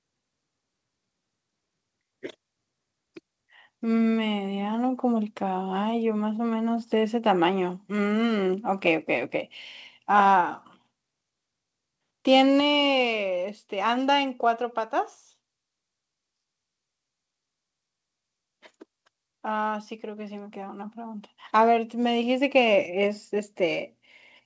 Mediano como el caballo, más o menos de ese tamaño. Mm, ok, ok, ok. Ah, ¿tiene, este, anda en cuatro patas? Ah, sí, creo que sí me queda una pregunta. A ver, t- me dijiste que es este,